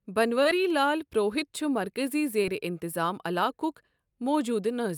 بنواری لال پروہت چھ مركزی زیر انتظام علاقک موجودٕ نٲظِم۔